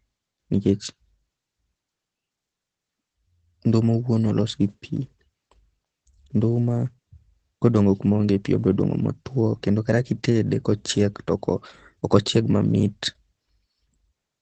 Nikech nduma owuon olos gi pi. Nduma kodongo kuma onge pi obiro dongo motuo kendo kata kitede kochiek ok ochieg mamit.